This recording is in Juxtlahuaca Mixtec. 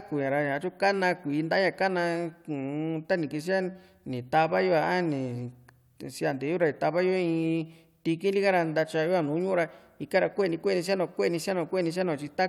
ña´ra ña tyo ka´na kui´i nta´a ña ka´na uu-n tani kisía ni tava yo a ni siante yo ra ni tava yo in tikili kara ntatya yo nú ñu´ù ikara kueni kueni sianu kueni sianu kueni sianu´a tyi taku